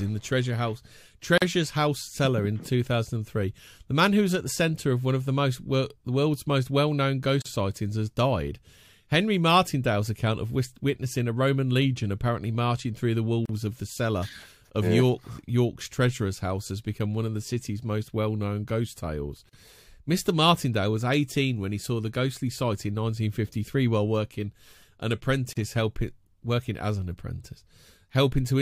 in the treasure house, treasures house cellar in 2003. The man who was at the centre of one of the most the world's most well-known ghost sightings has died. Henry Martindale's account of witnessing a Roman legion apparently marching through the walls of the cellar of yeah. York York's treasurer's house has become one of the city's most well-known ghost tales. Mr. Martindale was 18 when he saw the ghostly sight in 1953 while working an apprentice helping working as an apprentice, helping to